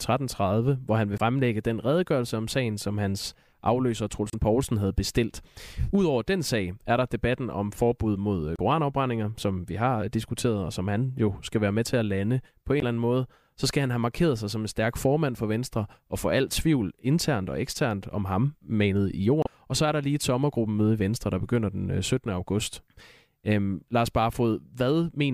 øh, hvor han vil fremlægge den redegørelse om sagen, som hans afløser Trulsund Poulsen havde bestilt. Udover den sag er der debatten om forbud mod øh, koranafbrændinger, som vi har øh, diskuteret, og som han jo skal være med til at lande på en eller anden måde. Så skal han have markeret sig som en stærk formand for Venstre og få al tvivl internt og eksternt om ham manet i jorden. Og så er der lige et sommergruppemøde i Venstre, der begynder den 17. Øh, august. Øhm, Lars Barfod, hvad mener